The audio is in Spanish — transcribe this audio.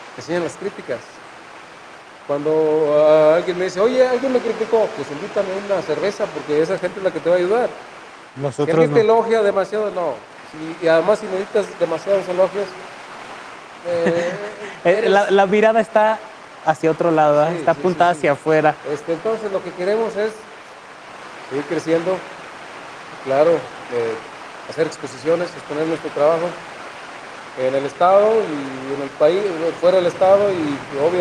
Enseñan las críticas. Cuando ah, alguien me dice, oye, alguien me criticó, pues invítame una cerveza porque esa gente es la que te va a ayudar. Nosotros si no. te elogia demasiado, no. y además si necesitas demasiados elogios... Eh, eh, la, mirada está hacia otro lado, ¿ah? está apuntada hacia afuera. Este, entonces lo que queremos es seguir creciendo, claro, eh, hacer exposiciones, exponer nuestro trabajo en el Estado y en el país, fuera del Estado y